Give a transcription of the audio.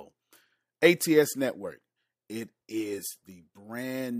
ATS Network. It is the brand